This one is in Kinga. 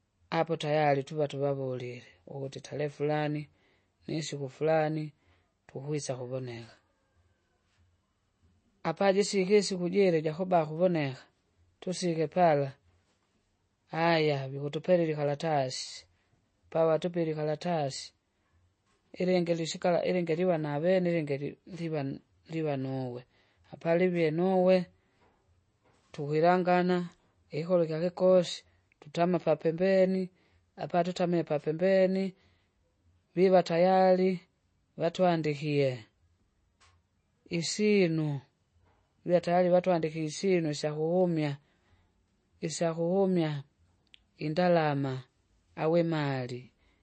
apo tayari tuva tuvavulile ukuti itarehe furani, nisiku furani tukwisa kuvoneka. Apajisikisye isiku jira jakuba kuvoneka, tusike pala, aya vikutupelile karatasi, pavatupile ikaratasi ilingi lisikala ilingi liwa navene ilingi li- livanu- livanuwe, apalivie nuwe, tukilangana, ikikolo kyakikosi, tutama papembeni apatutamie papembeni, viva tayari, vatwandikie, isyinu, viva tayrari vatwandi ikisinu isyakuwumya, isyakumya indalama, awe mali,